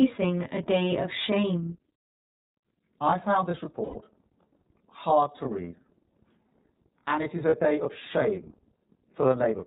facing a day of shame. I found this report hard to read, and it is a day of shame for the Labour